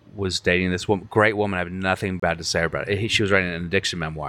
was dating this woman, great woman. I have nothing bad to say about it. she was writing an addiction memoir,